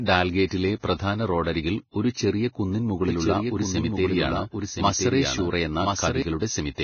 ഡാൽഗേറ്റിലെ പ്രധാന റോഡരികിൽ ഒരു ചെറിയ കുന്നിൻ മുകളിലുള്ള ഒരു സെമിത്തേരിയാണ് മസറെ ശൂറയെന്ന കവികളുടെ സെമിത്തേരി.